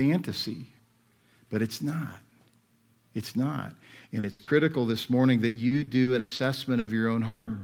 fantasy, but it's not. It's not. And it's critical this morning that you do an assessment of your own heart.